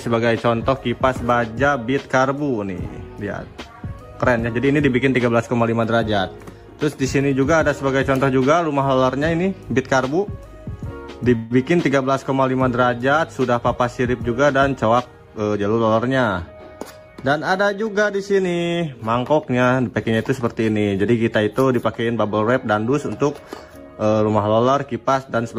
sebagai contoh kipas baja bit karbu nih lihat keren ya jadi ini dibikin 13,5 derajat terus di sini juga ada sebagai contoh juga rumah hollernya ini bit karbu dibikin 13,5 derajat sudah papa sirip juga dan coak uh, jalur hollernya dan ada juga di sini mangkoknya packingnya itu seperti ini jadi kita itu dipakein bubble wrap dan dus untuk uh, rumah lolar, kipas dan